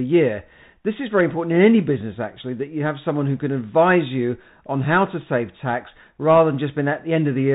year? This is very important in any business, actually, that you have someone who can advise you on how to save tax rather than just being at the end of the year